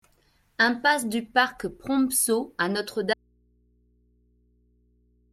Impasse du Parc de Prompsault à